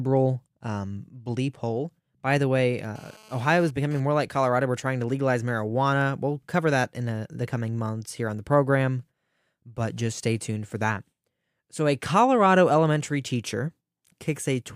liberal um, bleep hole. By the way, uh, Ohio is becoming more like Colorado. We're trying to legalize marijuana. We'll cover that in a, uh, the coming months here on the program, but just stay tuned for that. So, a Colorado elementary teacher kicks a